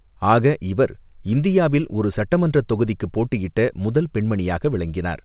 ஆக, இவர் இந்தியாவில் ஒரு சட்டமன்றத் தொகுதிக்குப் போட்டியிட்ட முதல் பெண்மணியாக விளங்கினார்.